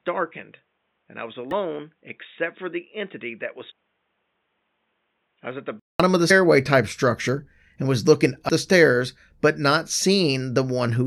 darkened, and I was alone except for the entity that was I was at the bottom of the stairway type structure and was looking the stairs, but not seeing the one who